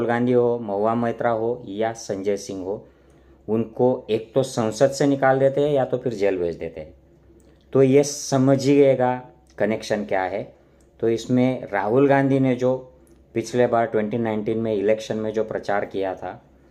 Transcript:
गांधी हो महुआ मेहत्रा हो या संजय सिंह हो उनको एक तो संसद से निकाल देते हैं या तो फिर जेल भेज देते हैं तो ये समझिएगा कनेक्शन क्या है तो इसमें राहुल गांधी ने जो पिछले बार 2019 में इलेक्शन में जो प्रचार किया था